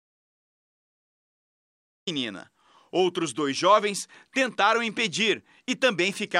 menina. Outros dois jovens tentaram impedir e também ficaram